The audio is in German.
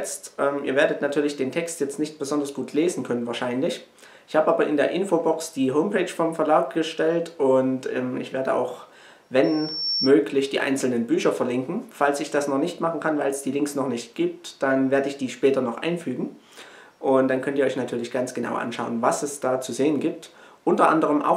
jetzt. Ähm, ihr werdet natürlich den Text jetzt nicht besonders gut lesen können wahrscheinlich. Ich habe aber in der Infobox die Homepage vom Verlag gestellt und ähm, ich werde auch, wenn möglich die einzelnen Bücher verlinken. Falls ich das noch nicht machen kann, weil es die Links noch nicht gibt, dann werde ich die später noch einfügen. Und dann könnt ihr euch natürlich ganz genau anschauen, was es da zu sehen gibt. Unter anderem auch